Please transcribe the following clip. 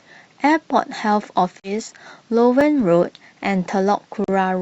Airport Health Office Loewen Road and Telok Kurau